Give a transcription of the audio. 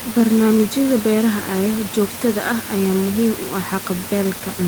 Barnaamijyada beeraha ee joogtada ah ayaa muhiim u ah haqab-beelka